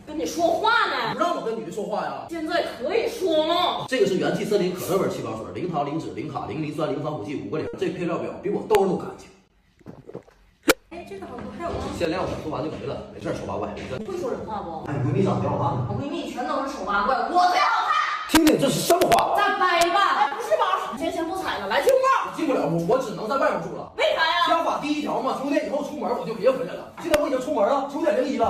跟你说话呢，不让我跟女的说话呀？现在可以说吗？这个是元气森林可乐味气泡水，零糖、零脂、零卡、零磷酸、零防腐剂，五个零，这配料表比我兜都干净。这个好还有限量的，说完就没了，没事，丑八怪。你会说人话不？哎，闺蜜长得挺好吗？我闺蜜全都是丑八怪，我最好看。听听这是什么话？再掰吧，哎，不是吧？你先先不踩了，来进屋。我进不了屋，我只能在外面住了。为啥呀？家法第一条嘛，兄弟，以后出门我就别回来了。现在我已经出门了，九点零一